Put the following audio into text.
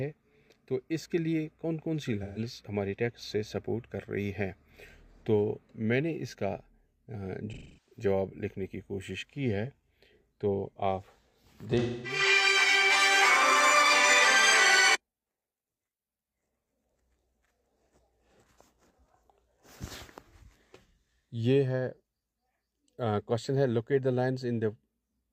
है तो इसके लिए कौन कौन सी लाइन्स हमारे टैक्स से सपोर्ट कर रही हैं तो मैंने इसका जो जवाब लिखने की कोशिश की है तो आप देख लेंगे ये है क्वेश्चन uh, है locate the line in the